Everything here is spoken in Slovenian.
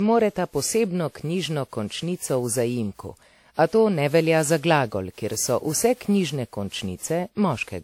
premoreta posebno knjižno končnico v zaimku, a to ne velja za glagol, kjer so vse knjižne končnice moškega